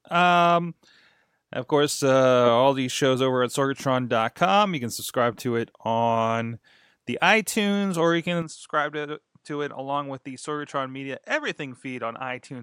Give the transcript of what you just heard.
Um, of course, uh, all these shows over at Sorgatron.com. You can subscribe to it on the iTunes or you can subscribe to it, to it along with the Sorgatron Media Everything feed on iTunes